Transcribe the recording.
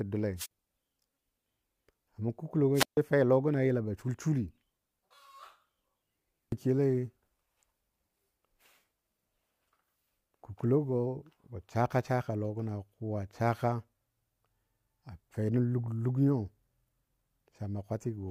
doule kaman kukulog fe lɔ gəno yəla ba sulsuli kileye kukulogo gə saka saka lɔgəno kʊ a saka a fe nən lug lug nyo sa maa kwatigo